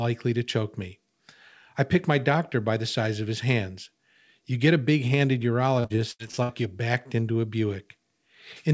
likely to choke me. I pick my doctor by the size of his hands. You get a big handed urologist, and it's like you backed into a Buick. In